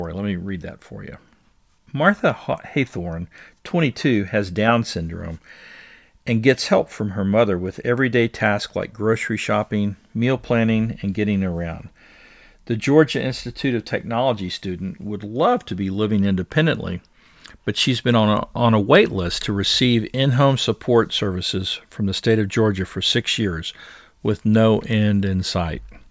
Let me read that for you. Martha Haythorne, 22, has Down syndrome and gets help from her mother with everyday tasks like grocery shopping, meal planning, and getting around. The Georgia Institute of Technology student would love to be living independently but she's been on a, on a wait list to receive in home support services from the state of Georgia for six years with no end in sight.